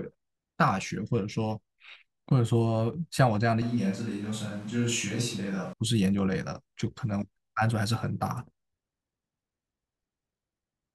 大学或者说或者说像我这样的一年制的研究生，就是学习类的，不是研究类的，就可能难度还是很大的。